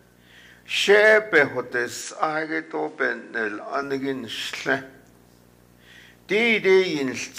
шэпэ хотес агэ топен нэл анэгин шлэ дидиинлцаны